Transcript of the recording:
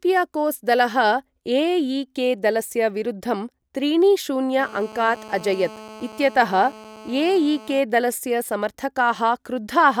Olympiacos दलः ए.ई.के.दलस्य विरुद्धं त्रीणि शून्य अङ्कात् अजयत् इत्यतः ए.ई.के.दलस्य समर्थकाः क्रुद्धाः